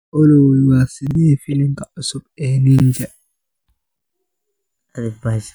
olly waa sidee filimka cusub ee ninja?